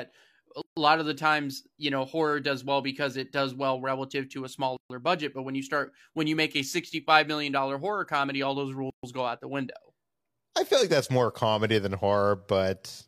a lot of the times, you know, horror does well because it does well relative to a smaller budget. But when you start, when you make a $65 million horror comedy, all those rules go out the window. I feel like that's more comedy than horror, but,